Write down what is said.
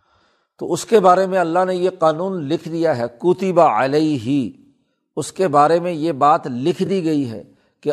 تو اس کے بارے میں اللہ نے یہ قانون لکھ دیا ہے کوتیبہ علیہ ہی اس کے بارے میں یہ بات لکھ دی گئی ہے کہ